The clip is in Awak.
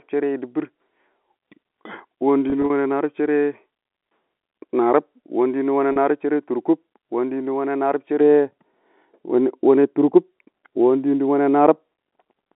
shɛrɛn yidikun, wɔnɛ dɪɪn dɪ wɔnɛn narɪb shɛrɛ yɪdɪbɪr wɔɔn dɪɪ ddi dhɛrɛ yɪdɪbɪr wɔɔn diiin dɪ wɔnɛ narɪb shɛrɛ narɪb wɔɔn dɪɪn dɪ wɔnɛ narɪb shɛrɛ tʊrkʊb, wɔɔm dɪɪn dɪ wangɛ tʊrkʊb, wɔɔn dɪɪn dɪ wɔnɛ narɪb